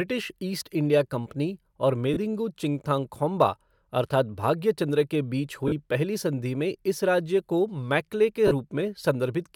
British East India Company और मेदिंगु चिंगथांगखोम्बा अर्थात् भाग्यचंद्र के बीच हुई पहली संधि में इस राज्य को मेक्ले के रूप में संदर्भित